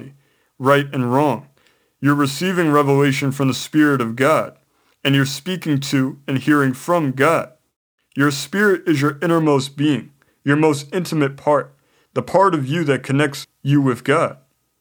right and wrong. You're receiving revelation from the Spirit of God, and you're speaking to and hearing from God. Your spirit is your innermost being, your most intimate part, the part of you that connects you with God.